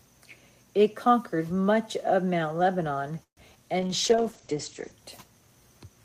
It conquered much of Mount Lebanon and the Chouf District.